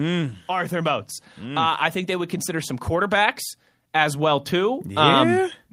Mm. Arthur Moats. Mm. Uh, I think they would consider some quarterbacks as well too. Yeah. Um, maybe